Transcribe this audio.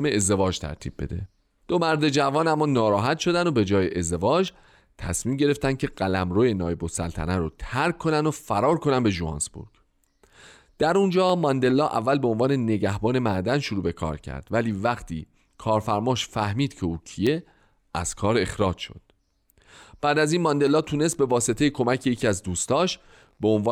ازدواج ترتیب بده دو مرد جوان اما ناراحت شدن و به جای ازدواج تصمیم گرفتن که روی نایب سلطنه رو ترک کنن و فرار کنن به جوانسبورگ در اونجا ماندلا اول به عنوان نگهبان معدن شروع به کار کرد ولی وقتی کارفرماش فهمید که او کیه از کار اخراج شد بعد از این ماندلا تونست به واسطه کمک یکی از دوستاش به عنوان